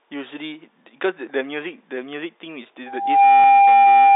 usually cause the the music the music thing is still this movie which I'm doing